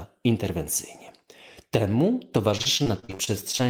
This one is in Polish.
interwencyjnie. Temu towarzyszy na tych przestrzeni